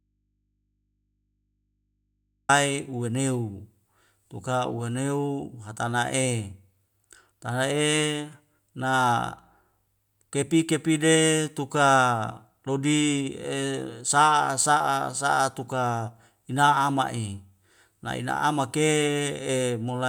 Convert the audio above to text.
uwaneu tuka uwaneu hatana'e tana'e na kepi kepi de tuka lodi e sa'a sa'a sa'a tuka ina'ama i na ina'ama ke e mulai